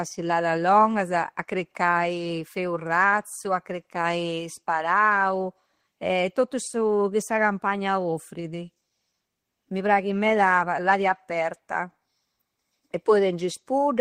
passillada longasa a criccai feurrazzu, a criccai sparau tottu su chi sa campagna offridi. Mi praghi meda l'aria aperta. E poi tengiu is puddasa,